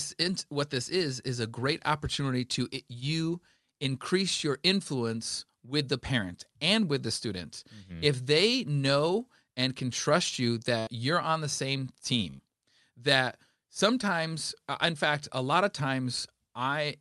in, what this is is a great opportunity to it, eh, you increase your influence with the parent and with the student. Mm-hmm. If they know and can trust you that you're on the same team, that sometimes, uh, in fact, a lot of times, I